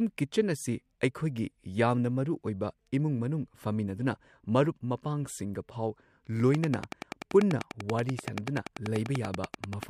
kitchen ꯑꯁꯤ ꯑꯩꯈꯣꯏꯒꯤ ꯌꯥꯝꯅ ꯃꯔꯨ ꯑꯣꯏꯕ ꯏꯃꯨꯡ ꯃꯅꯨꯡ ꯐꯝꯃꯤꯟꯅꯗꯨꯅ ꯃꯔꯨꯞ ꯃꯄꯥꯡꯁꯤꯡꯒꯐꯥꯎ ꯂꯣꯏꯅꯅ ꯄꯨꯟꯅ ꯋꯥꯔꯤ ꯁꯥꯅꯗꯨꯅ ꯂꯩꯕ ꯌꯥꯕ ꯃꯐꯝ